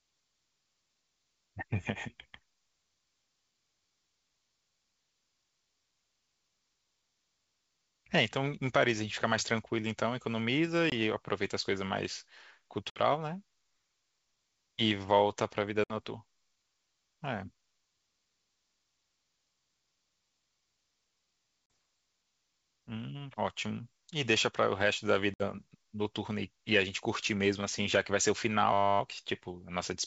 É, então em Paris a gente fica mais tranquilo, então economiza e aproveita as coisas mais cultural, né? E volta pra vida noturna. É, hum, ótimo. E deixa para o resto da vida noturna e, e a gente curtir mesmo assim, já que vai ser o final, que tipo, a nossa